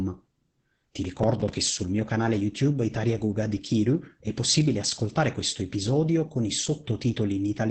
Ti ricordo che sul mio canale YouTube Italia Guga di Kiru è possibile ascoltare questo episodio con i sottotitoli in